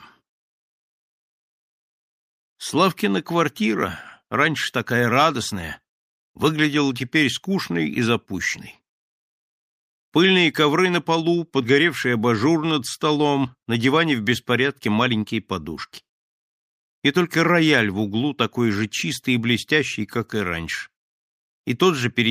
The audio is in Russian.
Славкина квартира, раньше такая радостная, выглядела теперь скучной и запущенной. Пыльные ковры на полу, подгоревший абажур над столом, на диване в беспорядке маленькие подушки. И только рояль в углу такой же чистый и блестящий, как и раньше. И тот же перед